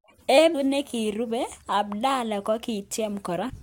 Eng ne kirupe, Abdulla kokityem kora.